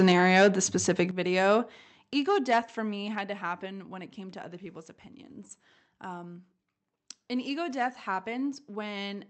scenario, the specific video, ego death for me had to happen when it came to other people's opinions. Um, an ego death happens when